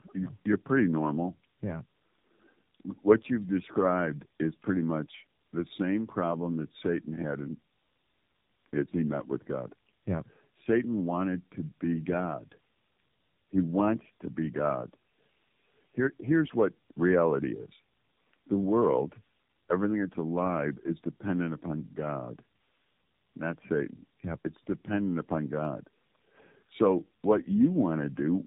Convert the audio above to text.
uh-huh. you're pretty normal. Yeah. What you've described is pretty much the same problem that Satan had in, as he met with God. Yeah. Satan wanted to be God. He wants to be God. Here, here's what reality is the world, everything that's alive, is dependent upon God, not Satan. Yep. It's dependent upon God. So, what you want to do,